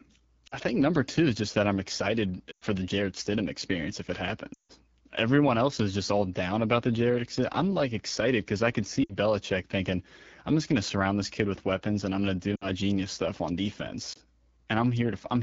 I think number two is just that I'm excited for the Jarrett Stidham experience if it happens. Everyone else is just all down about the Jarrett. I'm like excited because I can see Belichick thinking, I'm just going to surround this kid with weapons and I'm going to do genius stuff on defense. And I'm here to I'm